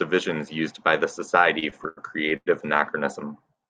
divisions used by the Society for Creative Anachronism.